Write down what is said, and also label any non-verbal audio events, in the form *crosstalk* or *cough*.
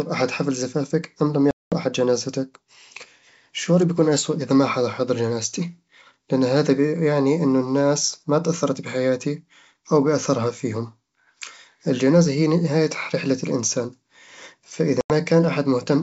أحد حفل زفافك أم لم أحد جنازتك؟ شعوري بيكون أسوأ إذا ما حدا حضر جنازتي، لأن هذا يعني أن الناس ما تأثرت بحياتي أو بأثرها فيهم الجنازة هي نهاية *hesitation* رحلة الإنسان، فإذا ما كان في أحد مهتم